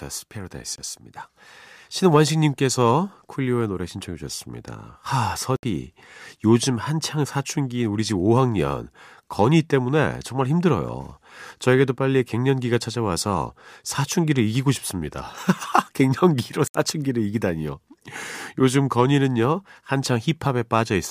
Paradise였습니다. 신원식님께서 쿨리오의 노래 신청해 주셨습니다. 하 서디 요즘 한창 사춘기인 우리 집 5학년 건이 때문에 정말 힘들어요. 저에게도 빨리 갱년기가 찾아와서 사춘기를 이기고 싶습니다. 갱년기로 사춘기를 이기다니요. 요즘 건이는요, 한창 힙합에 빠져